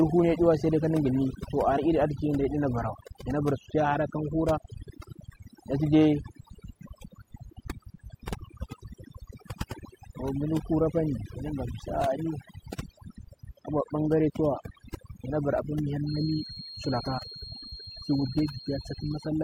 huuni wa anna sail kada ghilni iri aziki lnda yadena barawa. Sutu yahara kan hura natide aa mda hura papani yanagha msali. A bwa mbal gera tsuwa mi hyel khi horetali kiwul de viti ya tsati masallaci